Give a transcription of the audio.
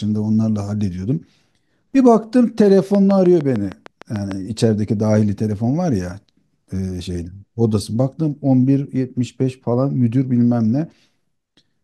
başında onlarla hallediyordum. Bir baktım telefonla arıyor beni. Yani içerideki dahili telefon var ya e, şeyde odası. Baktım 11.75 falan müdür bilmem ne.